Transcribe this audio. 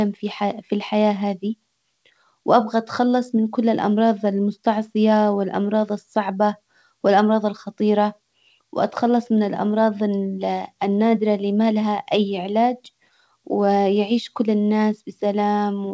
في في الحياة هذي وابغى اتخلص من كل الامراض المستعصية والامراض الصعبة والامراض الخطيرة واتخلص من الامراض النادرة اللي ما لها اي علاج ويعيش كل الناس بسلام